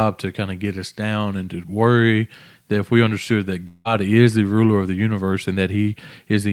to kind of get us down and to worry that if we understood that God is the ruler of the universe and that He is the